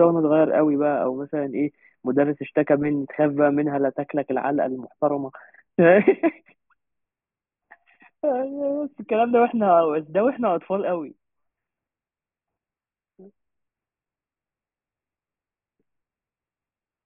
ده وأنا صغير قوي بقى أو مثلا إيه مدرس اشتكى مني تخاف بقى منها لا تاكلك العلقة المحترمة بس الكلام ده وإحنا بس ده وإحنا أطفال قوي